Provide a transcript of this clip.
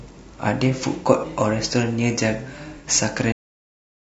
Are There Food Courts Or restaurants near Jacaranda